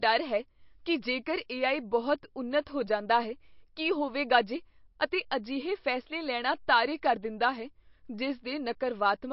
ਡਰ ਹੈ ਕੀ ਜੇਕਰ ਏ.ਆਈ. ਬਹੁਤ ਉੱਨਤ ਹੋ ਜਾਂਦਾ ਹੈ ਕੀ ਹੋਵੇਗਾ ਜੇ ਅਤੇ ਅਜਿਹੇ ਫੈਸਲੇ ਲੈਣਾ ਤਾਰੇ ਕਰ ਦਿੰਦਾ ਹੈ ਜਿਸ ਦੇ ਨਕਰਵਾਤਮਕ